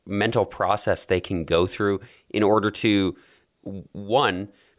mental process they can go through in order to one